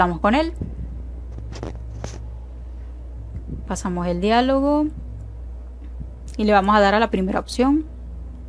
Hablamos con él. Pasamos el diálogo y le vamos a dar a la primera opción.